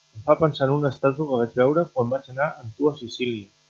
em fa pensar en una estàtua que vaig veure quan vaig anar amb tu a Sicília.